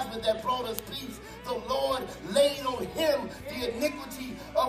that brought us peace. The Lord laid on him the iniquity of